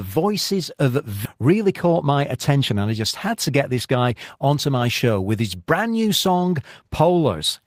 Voices of Vish, really caught my attention. And I just had to get this guy onto my show with his brand new song, Polars.